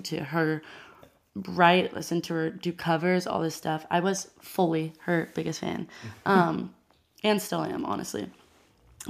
to her write, listen to her do covers, all this stuff. I was fully her biggest fan, um, and still am, honestly.